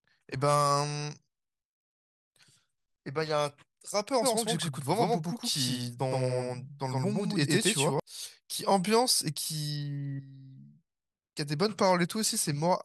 Eh ben, Et ben, il y a un rappeur en ce moment que j'écoute vraiment beaucoup qui, est dans, dans le bon mood été, tu vois, qui ambiance et qui, qui a des bonnes paroles et tout aussi, c'est Moha,